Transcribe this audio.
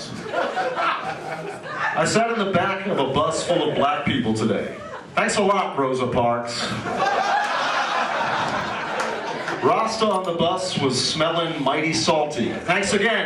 I sat in the back of a bus full of black people today. Thanks a lot, Rosa Parks. Rasta on the bus was smelling mighty salty. Thanks